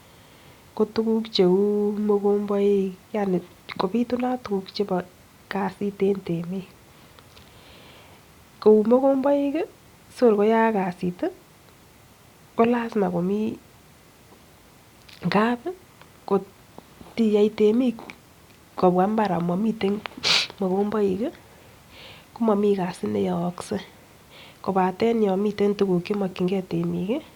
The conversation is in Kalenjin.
ko tuugk cheu mogomboik, yani kobitunat tuguk chebo kasit en temik kou mogomboik sikor koyaak kasit ko lazima komi ngab kot igey temik kobwa mbar amomiten mogomboik komomi kasi neyookse kobaten yon miten tuguk ch emokinge temik